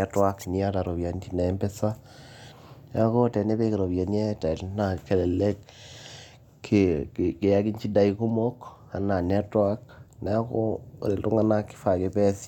network niata iropiyiani tina empesa niaku tinipik iropiyiani Airtel naa kelelek kiyaki inchidai kumok enaa network neeku ore inltung'anak keifaa ake niasishore